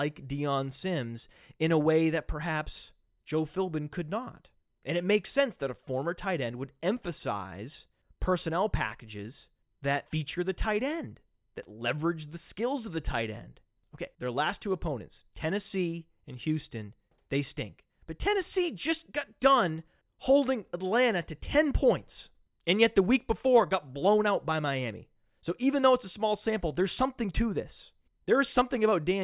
like Dion Sims in a way that perhaps Joe Philbin could not. And it makes sense that a former tight end would emphasize personnel packages that feature the tight end, that leverage the skills of the tight end. Okay, their last two opponents, Tennessee and Houston, they stink. But Tennessee just got done holding Atlanta to 10 points, and yet the week before got blown out by Miami. So even though it's a small sample, there's something to this. There is something about Dan